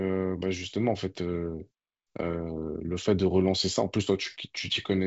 que bah, justement, en fait, euh, euh, le fait de relancer ça, en plus, toi, tu tu t'y connais